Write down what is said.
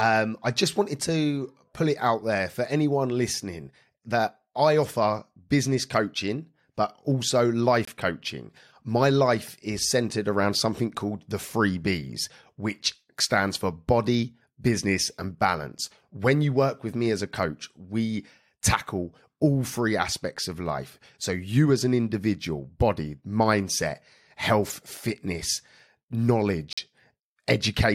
Um, I just wanted to pull it out there for anyone listening that I offer business coaching, but also life coaching. My life is centered around something called the Three B's, which stands for body, business, and balance. When you work with me as a coach, we tackle all three aspects of life. So, you as an individual, body, mindset, health, fitness, knowledge, education.